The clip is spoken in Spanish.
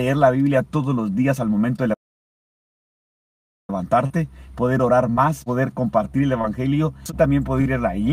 leer la Biblia todos los días al momento de levantarte, poder orar más, poder compartir el Evangelio. también poder ir a la